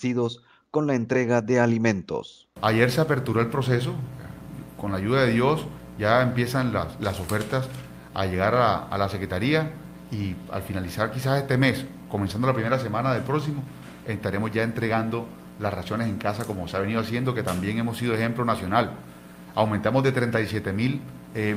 favorecidos con la entrega de alimentos. Ayer se aperturó el proceso, con la ayuda de Dios ya empiezan las, ofertas a llegar a, a la Secretaría y al finalizar quizás este mes, comenzando la primera semana del próximo, estaremos ya entregando las raciones en casa como se ha venido haciendo, que también hemos sido ejemplo nacional. Aumentamos de 37 mil eh,